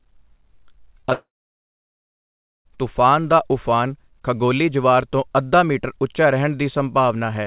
ਤੂਫ਼ਾਨ ਦਾ ਊਫਾਨ ਖਗੋਲੀ ਜਵਾਰ ਤੋਂ ਅੱਧਾ ਮੀਟਰ ਉੱਚਾ ਰਹਿਣ ਦੀ ਸੰਭਾਵਨਾ ਹੈ।